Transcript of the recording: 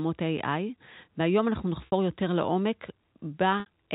ה-AI, והיום אנחנו נחפור יותר לעומק ב-AI